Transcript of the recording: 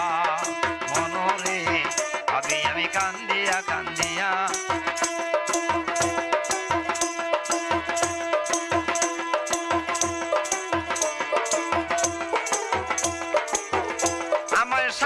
করে আমি কান্দিয়া কান্দিয়া আমার